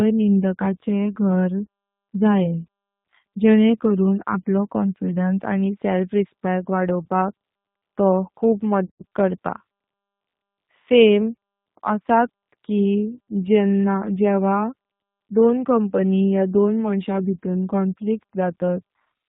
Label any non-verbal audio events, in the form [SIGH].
निंदकाचे घर जाये जेणे करून आपलो कॉन्फिडन्स आनी सेल्फ रिस्पेक्ट वाढवपाक तो खूब मदत करता। सेम आशेत की जेन्ना [HESITATION] दोन कंपनी या मंश्या भितून कॉन्फ्लिक्ट्स [HESITATION] जातात